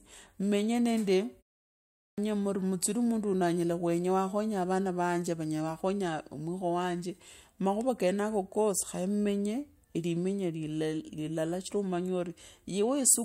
mumenye nende mumanyire muri mutsutsi mundu wuuno anyela kwenya akhonye avanq vanje ananyala wakhonya mwikho wanje, makhuva kenako kasi khaya mumanye limenya li lilala. Shichira umanyire ori yiko isiku